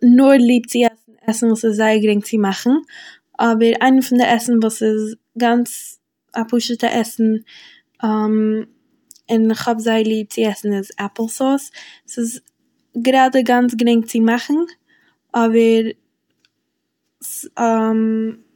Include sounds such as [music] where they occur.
נאר ליב צו עסן וואס איז זייער גרינג צו מאכן, אבער איינער פון די עסן וואס איז גאנץ א פשוט'ע עסן [hesitation] און איך האב זייער ליב צו עסן איז עפל-סאויס, ס'איז גראדע גאנץ גרינג צו מאכן, אבער [hesitation]